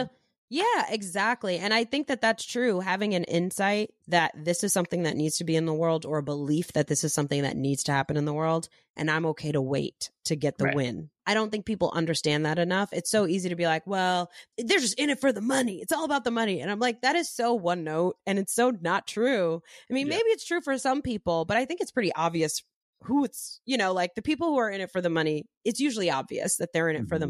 yeah, exactly. And I think that that's true. Having an insight that this is something that needs to be in the world or a belief that this is something that needs to happen in the world. And I'm okay to wait to get the right. win. I don't think people understand that enough. It's so easy to be like, well, they're just in it for the money. It's all about the money. And I'm like, that is so one note and it's so not true. I mean, yeah. maybe it's true for some people, but I think it's pretty obvious who it's, you know, like the people who are in it for the money, it's usually obvious that they're in it mm-hmm. for the mm-hmm.